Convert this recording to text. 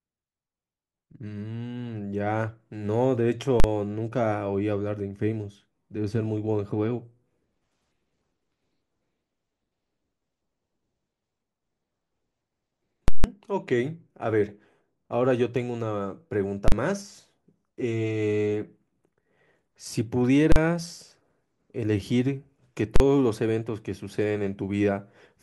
Mm, ya. No, de hecho, nunca oí hablar de Infamous. Debe ser muy buen juego. Mm, ok, a ver, ahora yo tengo una pregunta más. Eh, si pudieras elegir que todos los eventos que suceden en tu vida